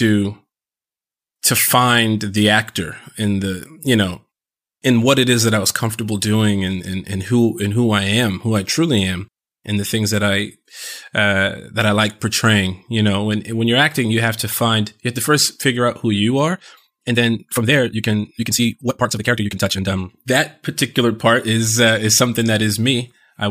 to to find the actor in the you know in what it is that I was comfortable doing and and, and who and who I am, who I truly am, and the things that I uh, that I like portraying. You know, when when you're acting, you have to find you have to first figure out who you are, and then from there you can you can see what parts of the character you can touch and um, that particular part is uh, is something that is me i